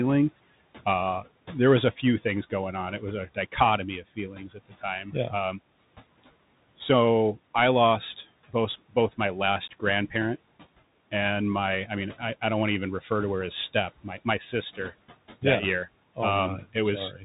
feeling? Uh, there was a few things going on. It was a dichotomy of feelings at the time. Yeah. Um, so I lost both both my last grandparent and my I mean I, I don't want to even refer to her as step my my sister that yeah. year. Oh, um, it was sorry.